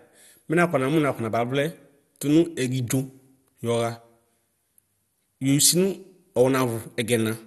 mɛ nakɔ namu nafɔ navablɛ tunu ɛgidzoyɔɣa. Yoesinu ɔɣunavu ɛgɛna